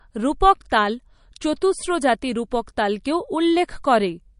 রূপক তাল চতুস্র জাতি রূপক তালকেও উল্লেখ করে।